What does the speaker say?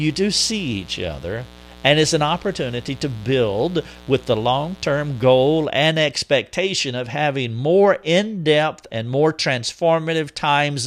you do see each other and is an opportunity to build with the long term goal and expectation of having more in depth and more transformative times